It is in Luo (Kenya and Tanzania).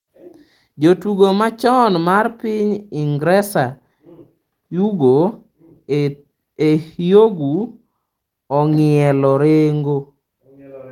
Jatugo machon mar piny Ingresa Ugo Ehiogu ong'ielo rengo